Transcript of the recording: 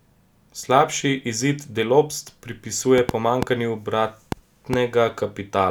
Slabši izid Delopst pripisuje pomanjkanju obratnega kapitala.